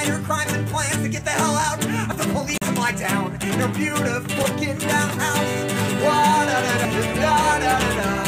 get the hell out I'm the police in my town Their beautiful broken down house Wa-da-da-da Da-da-da-da